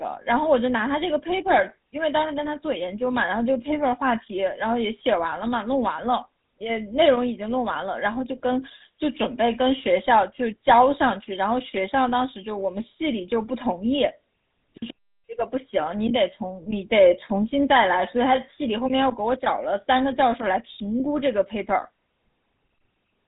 个，然后我就拿他这个 paper，因为当时跟他做研究嘛，然后这个 paper 话题，然后也写完了嘛，弄完了，也内容已经弄完了，然后就跟就准备跟学校去交上去，然后学校当时就我们系里就不同意。这个不行，你得从你得重新再来。所以他系里后面又给我找了三个教授来评估这个 paper。